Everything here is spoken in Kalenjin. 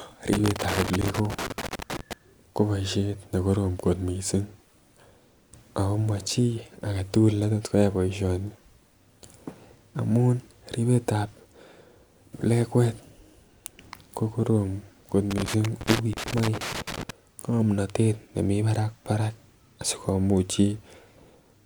ribetab plegok ko boisiet nekorom kot missing ako mochii aketugul netot koyai boisioni amun ribetab plegwet ko korom kot missing uui moe ng'omnotet nemii barak barak sikomuch chi